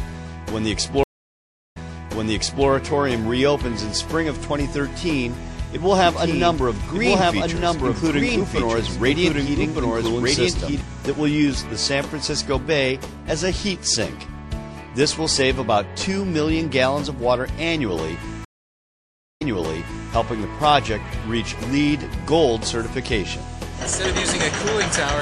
When the Exploratorium reopens in spring of 2013, it will have a number of green features, including Uponor's radiant heating and cooling system that will use the San Francisco Bay as a heat sink. This will save about 2 million gallons of water annually, helping the project reach LEED Gold certification. Instead of using a cooling tower